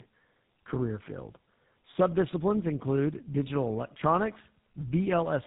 career field. Subdisciplines include digital electronics, VLSI